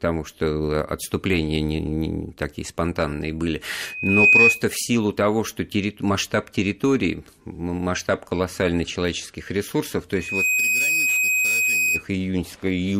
тому, что отступления не, не, такие спонтанные были. Но просто в силу того, что что терри... масштаб территории, масштаб колоссальных человеческих ресурсов, то есть вот в приграничных сражениях июньско-июльских